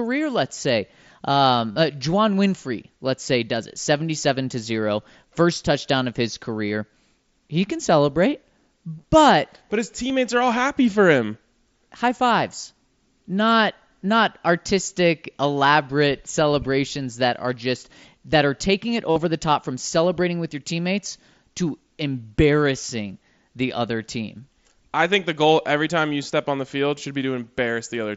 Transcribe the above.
career, let's say. Um, uh, Juwann Winfree, let's say, does it 77 to 0, first touchdown of his career. He can celebrate, but. But his teammates are all happy for him. High fives. Not not artistic elaborate celebrations that are just that are taking it over the top from celebrating with your teammates to embarrassing the other team. I think the goal every time you step on the field should be to embarrass the other